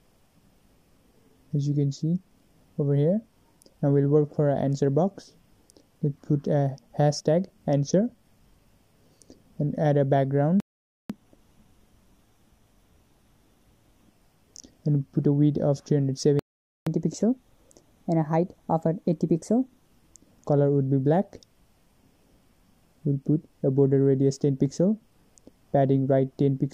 as you can see over here now we'll work for our answer box we'll put a hashtag answer and add a background and put a width of 370 pixel and a height of 80 pixel color would be black we'll put a border radius 10 pixel padding right 10